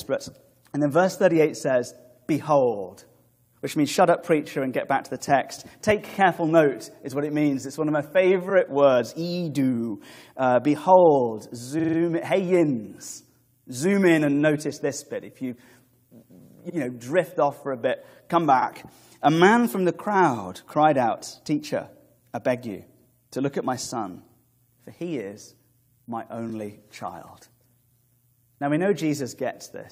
desperate. And then verse 38 says, Behold, which means shut up, preacher, and get back to the text. Take careful note is what it means. It's one of my favorite words, idou. Uh, behold, zoom, hey yins. Zoom in and notice this bit. If you, you know, drift off for a bit, come back. A man from the crowd cried out, Teacher, I beg you to look at my son, for he is my only child. Now, we know Jesus gets this